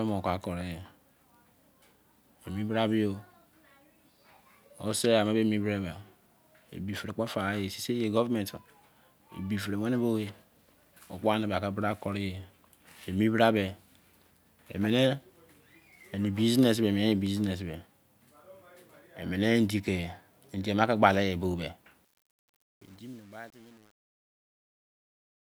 emi bra mie yo ebi fere kpo fa eh sisi ye ye govt ebi fere boh ke bra kure yeh emi bra beh emene business me endi hw gbali